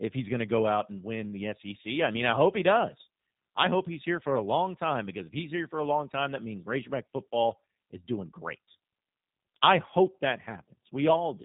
if he's going to go out and win the sec i mean i hope he does I hope he's here for a long time because if he's here for a long time, that means Razorback football is doing great. I hope that happens. We all do.